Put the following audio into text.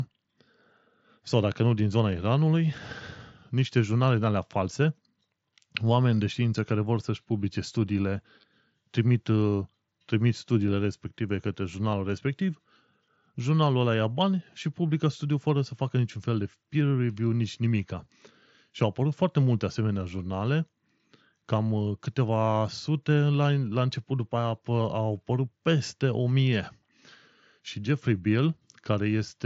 sau dacă nu din zona Iranului, niște jurnale din alea false, oameni de știință care vor să-și publice studiile, trimit, uh, trimit studiile respective către jurnalul respectiv jurnalul ăla ia bani și publică studiu fără să facă niciun fel de peer review, nici nimica. Și au apărut foarte multe asemenea jurnale, cam uh, câteva sute la, la început, după aia au apărut peste o mie. Și Jeffrey Bill, care